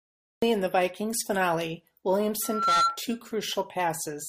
in the Vikings' finale, Williamson dropped two crucial passes.